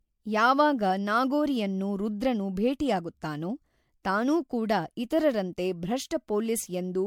ಯಾವಾಗ ನಾಗೋರಿಯನ್ನು ರುದ್ರನು ಭೇಟಿಯಾಗುತ್ತಾನೊ ತಾನೂ ಕೂಡ ಇತರರಂತೆ ಭ್ರಷ್ಟ ಪೋಲೀಸ್ ಎಂದು